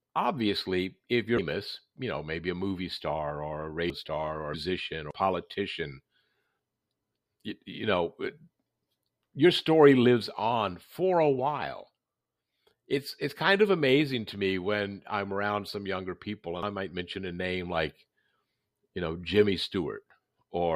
obviously, if you're famous, you know, maybe a movie star or a radio star or a musician or politician, you, you know, uh, your story lives on for a while. It's it's kind of amazing to me when I'm around some younger people and I might mention a name like, you know, Jimmy Stewart